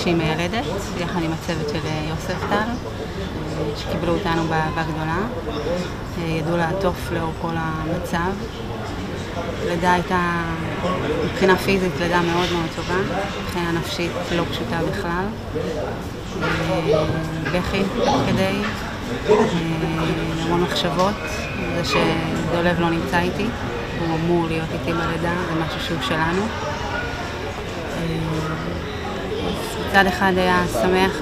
שהיא מיילדת, יחד עם הצוות של אה, יוסף טל, אה, שקיבלו אותנו באהבה גדולה. ידעו לעטוף לאור כל המצב. לידה הייתה, מבחינה פיזית, לידה מאוד מאוד טובה, מבחינה נפשית לא פשוטה בכלל. בכי כדי, המון מחשבות, זה שדולב לא נמצא איתי, הוא אמור להיות איתי בלידה, זה משהו שהוא שלנו. מצד אה, אחד היה שמח